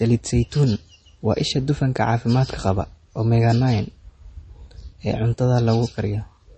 Saliid saytuun: Waa isha dufanka caafimaadka qaba (omega-9) ee cuntada lagu kariyo.